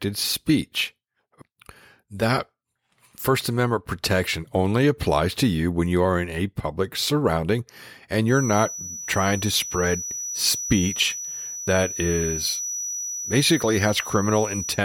speech. That First Amendment protection only applies to you when you are in a public surrounding and you're not trying to spread speech that is basically has criminal intent